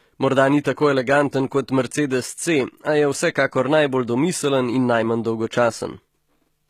Morda ni tako eleganten kot mercedes C, a je vsekakor najbolj domiseln, in najmanj dolgočasen.